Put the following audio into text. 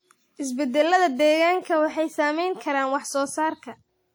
Isbeddellada deegaanka waxay saameyn karaan wax soo saarka.